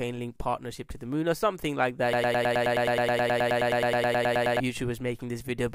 Chainlink partnership to the moon or something like that. YouTubers making this video.